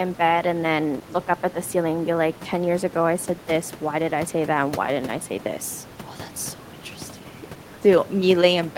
in bed and then look up at the ceiling and be like, 10 years ago I said this. Why did I say that? And why didn't I say this? Oh, that's so interesting. Yeah. Dude, me lay in